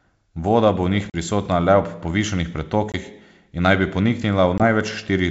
Voda bo v njih prisotna le ob povišanih pretokih in naj bi poniknila v največ štirih